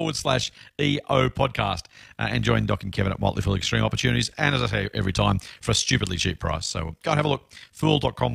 forward slash EO podcast uh, and join Doc and Kevin at Motley Fool Extreme Opportunities. And as I say every time, for a stupidly cheap price. So go and have a look. fool.com.au